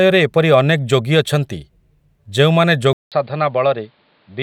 ଏପରି ଅନେକ୍ ଯୋଗୀ ଅଛନ୍ତି, ଯେଉଁମାନେ ଯୋଗସାଧନା ବଳରେ,